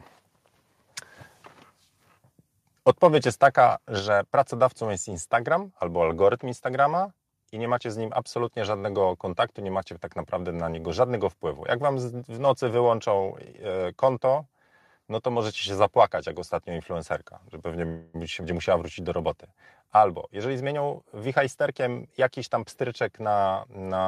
Odpowiedź jest taka, że pracodawcą jest Instagram albo algorytm Instagrama i nie macie z nim absolutnie żadnego kontaktu, nie macie tak naprawdę na niego żadnego wpływu. Jak wam w nocy wyłączą e, konto, no to możecie się zapłakać, jak ostatnio influencerka, że pewnie się będzie musiała wrócić do roboty. Albo jeżeli zmienią wichajsterkiem jakiś tam pstryczek na,